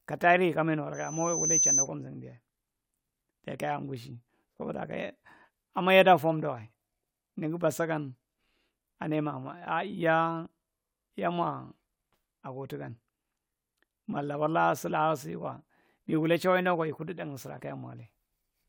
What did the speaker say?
ka taarihi kama yi nuwulugue ama wulawae ki chanda’a kwa jing diyae dayi kaya gushi saboda haka amma yeɗaaa fondawae nigi ba sakan anne mama yaa ya. wa ago tukan ma labar laa sulaka sikwa iwula chawee dan- kwa ikur tih nɗandi siraa kaya mwa le.